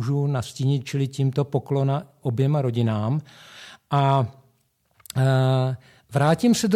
můžu nastínit, čili tímto poklona oběma rodinám. A e, vrátím se do